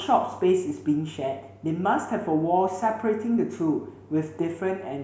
shop space is being shared they must have a wall separating the two with different